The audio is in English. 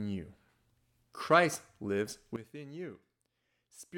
you. Christ lives within you. Spirit